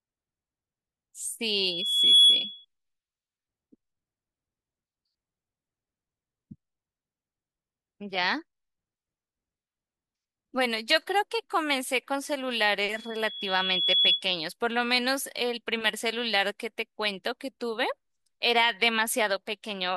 Sí, sí, sí. ¿Ya? Bueno, yo creo que comencé con celulares relativamente pequeños. Por lo menos el primer celular que te cuento que tuve era demasiado pequeño.